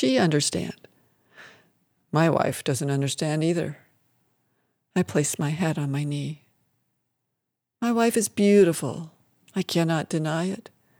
she understand? My wife doesn't understand either. I placed my head on my knee. My wife is beautiful. I cannot deny it.